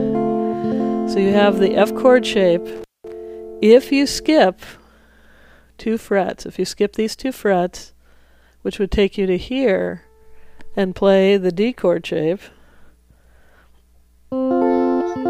So you have the F chord shape. If you skip two frets, if you skip these two frets, which would take you to here, and play the D chord shape,